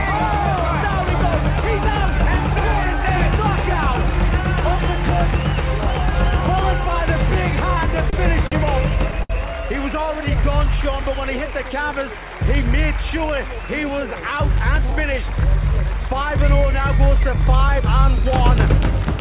on Sean, but when he hit the canvas, he made sure he was out and finished. 5 and 0 now goes to 5 and